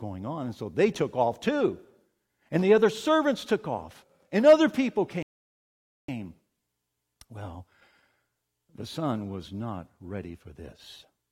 going on. And so they took off too. And the other servants took off. And other people came. Well, the son was not ready for this.